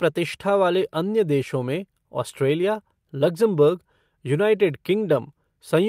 प्रतिष्ठा वाले अन्य देशों में ऑस्ट्रेलिया, लक्ज़मबर्ग, यूनाइटेड किंगडम,